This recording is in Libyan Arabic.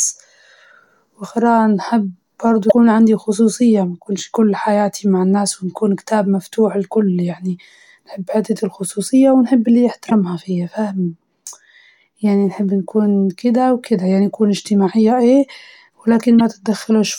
عني يعني صبورة شوية، وحساسة، و كانت الموضوعات